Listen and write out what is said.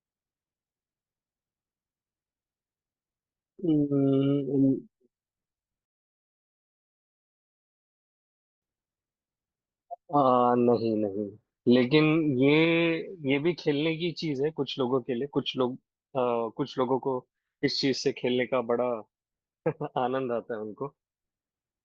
हम्म, आ, नहीं नहीं लेकिन ये ये भी खेलने की चीज है कुछ लोगों के लिए कुछ लोग आ, कुछ लोगों को इस चीज से खेलने का बड़ा आनंद आता है उनको